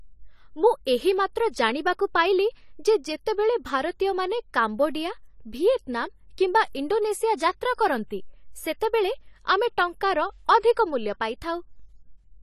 ମୁଁ ଏହିମାତ୍ର ଜାଣିବାକୁ ପାଇଲି ଯେ ଯେତେବେଳେ ଭାରତୀୟମାନେ କାମ୍ବୋଡିଆ, ଭିଏତ୍‌ନାମ୍ କିମ୍ବା ଇଣ୍ଡୋନେସିଆ ଯାତ୍ରା କରନ୍ତି, ସେତେବେଳେ ଆମେ ଟଙ୍କାର ଅଧିକ ମୂଲ୍ୟ ପାଇଥାଉ